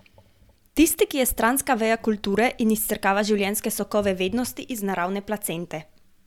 Tisti, ki je stranska veja kulture in izsrkava življenjske sokove vednosti iz naravne placente.